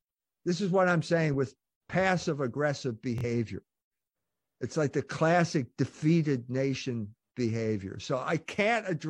This is what I'm saying with passive aggressive behavior. It's like the classic defeated nation behavior. So I can't